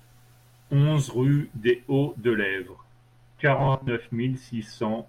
onze rue des Hauts de l'Êvre, quarante-neuf mille six cents